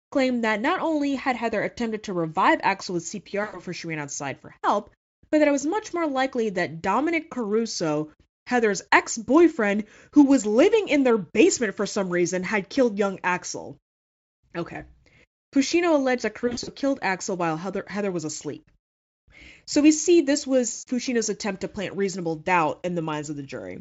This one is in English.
claimed that not only had Heather attempted to revive Axel with CPR before she ran outside for help, but that it was much more likely that Dominic Caruso, Heather's ex boyfriend, who was living in their basement for some reason, had killed young Axel. Okay, Fuschino alleged that Caruso killed Axel while Heather, Heather was asleep. So we see this was Fuschino's attempt to plant reasonable doubt in the minds of the jury.